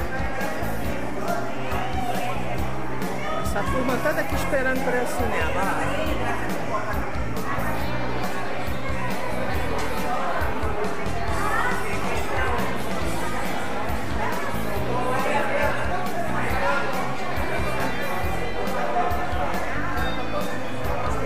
estamos tá até daqui esperando para ir ao cinema.